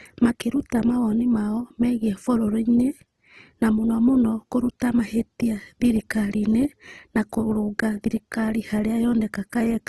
makĩruta mawoni mao megiĩ bũrũri-inĩ na mũno mũno kũruta mahĩtia thirikari-inĩ na kũrũnga thirikari harĩa yoneka kayeka